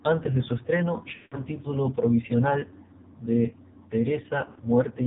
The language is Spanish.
Antes de su estreno, llevó el título provisional de Teresa: muerte y